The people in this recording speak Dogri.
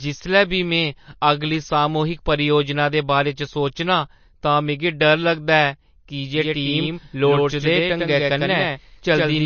जिसलै बी में अगली सामूहिक परियोजना दे बारे च सोचना आं तां मिगी डर लगदा ऐ की जे टीम लोड़चदे ढंगै कन्नै चलदी